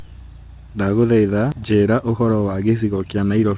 Ndagũthaitha njĩĩra ũhoro wa gĩcigo kia Nairobi